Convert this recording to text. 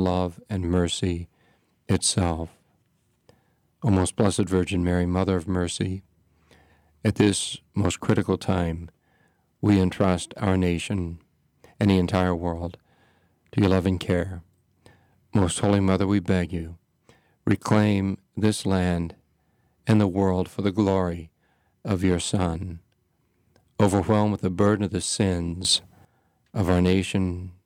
love and mercy itself. O most blessed Virgin Mary, Mother of Mercy, at this most critical time, we entrust our nation and the entire world to your loving care most Holy Mother, we beg you, reclaim this land and the world for the glory of your Son. Overwhelmed with the burden of the sins of our nation,